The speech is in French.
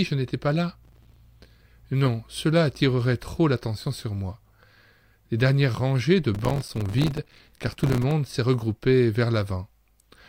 je n'étais pas là Non, cela attirerait trop l'attention sur moi. Les dernières rangées de bancs sont vides car tout le monde s'est regroupé vers l'avant.